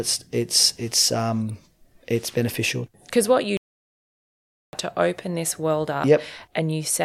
it's it's it's um, it's beneficial. Because what you to open this world up yep. and you